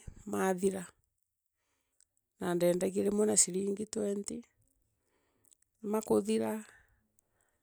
mathira, na ndeendagia rimwe na ciringi twenty. Makuthira